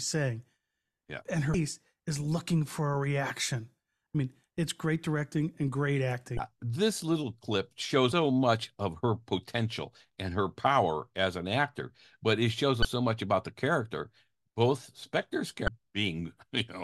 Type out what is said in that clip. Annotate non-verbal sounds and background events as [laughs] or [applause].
saying. Yeah. And her face, is looking for a reaction. I mean, it's great directing and great acting this little clip shows so much of her potential and her power as an actor, but it shows us so much about the character, both Spectre's character being, [laughs] you know,